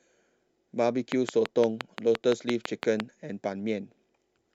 Barbecue Sotong Lotus Leaf Chicken and Ban Mian